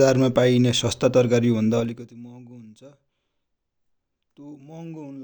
बजारमा पानिने सस्ता तरकारि भन्दा अलिकति महङो हुन्छ । तो महङो हुनु